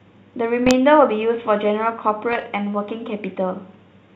the remainder will be used for general corporate and working capital